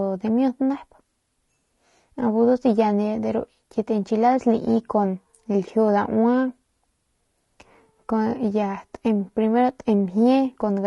dimiut nep abudat ya de ru kit enchiladas lai kun ljiu daua primero te mjie kun